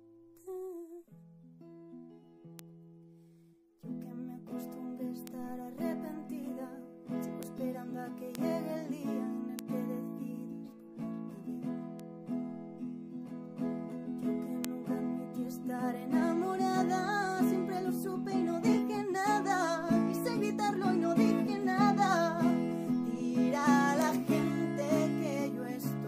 que me acostumbré a estar arrepentida, sigo esperando a que llegue el día en el que decidas volver. a Yo que nunca admití estar enamorada.